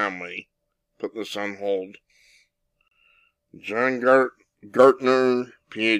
Conway. Put this on hold. John Gart Gartner,